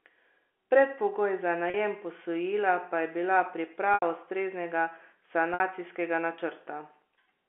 Predpogoj za najem posojila pa je bila priprava ustreznega sanacijskega načrta.